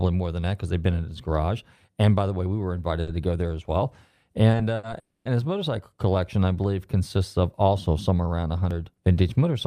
more than that because they've been in his garage. And by the way, we were invited to go there as well. And, uh, and his motorcycle collection, I believe, consists of also somewhere around 100 vintage